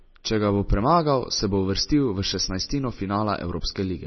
Če ga bo premagal, se bo uvrstil v šestnajstino finala evropske lige.